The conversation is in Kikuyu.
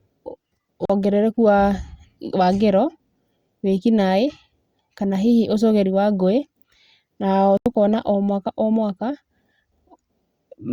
wongerereku wa, wa ngero, wĩkinaĩ kana hihi ũcogeri wa ngũĩ. Na oho tũkona o mwaka o mwaka